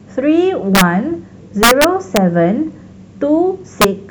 three one zero seven two six